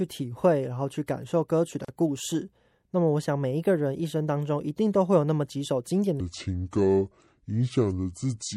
体会，然后去感受歌曲的故事。那么，我想每一个人一生当中一定都会有那么几首经典的情歌影响着自己。